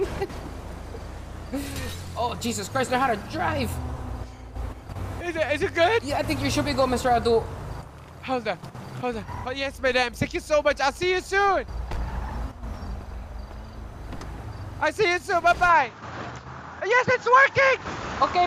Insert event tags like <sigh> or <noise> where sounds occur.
<laughs> oh, Jesus Christ, know how to drive. Is it, is it good? Yeah, I think you should be good, Mr. Adu. Hold on, hold on. Oh, yes, madam. Thank you so much. I'll see you soon. I see you soon. Bye-bye. Yes, it's working. Okay,